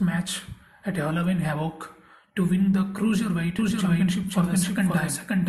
match at Halloween Havoc to win the Cruiserweight Championship for the second time.